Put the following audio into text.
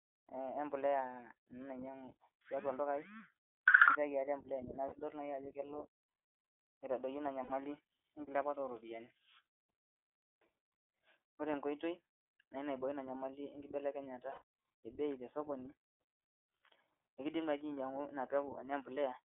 empolea nainyangu tiatua ldukai nitau empolea enye na kitadolu ajo kelo aitadoyio inanyamali enkilepata oropiyiani ore enkoitoi enkibelekenyata ebei tosokoni ekidim naibainyangu inapolea